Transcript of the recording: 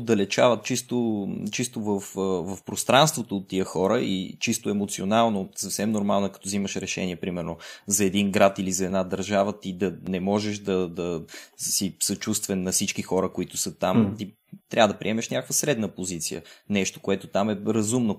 отдалечават чисто, чисто в, в пространството от тия хора и чисто емоционално, съвсем нормално, като взимаш решение, примерно, за един град или за една държава, ти да не можеш да, да си съчувствен на всички хора, които са там. Mm. Ти трябва да приемеш някаква средна позиция. Нещо, което там е разумно,